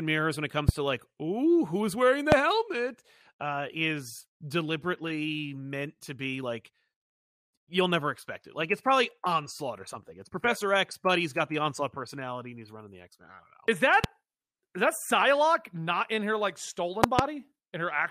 and mirrors when it comes to like, ooh, who's wearing the helmet? Uh, is deliberately meant to be like you'll never expect it. Like it's probably onslaught or something. It's Professor X, but he's got the onslaught personality and he's running the X Men. I don't know. Is that is that Psylocke not in her like stolen body? In her actual